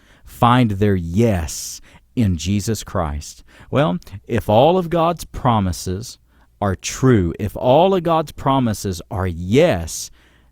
find their yes in Jesus Christ. Well, if all of God's promises are true, if all of God's promises are yes,